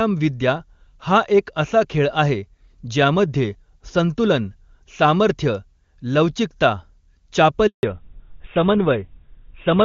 व्यायामविद्या हा एक असा खेळ आहे ज्यामध्ये संतुलन, सामर्थ्य, लवचिकता, चापल्य, समन्वय,